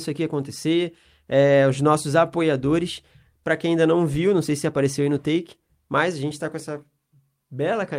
isso aqui acontecer, é, os nossos apoiadores. Para quem ainda não viu, não sei se apareceu aí no take, mas a gente está com essa bela